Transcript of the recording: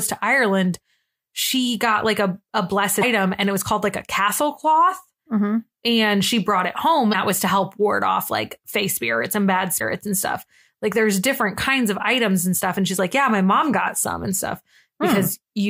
to Ireland, she got like a, a blessed item and it was called like a castle cloth. Mm-hmm. And she brought it home, that was to help ward off like fae spirits and bad spirits and stuff. Like there's different kinds of items and stuff. And she's like, Yeah, my mom got some and stuff. Hmm. because you